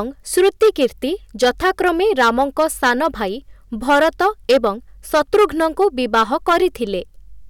ଶୃତିକୀର୍ତ୍ତି ଯଥାକ୍ରମେ ରାମଙ୍କ ସାନଭାଇ ଭରତ ଏବଂ ଶତୃଘ୍ନଙ୍କୁ ବିବାହ କରିଥିଲେ ।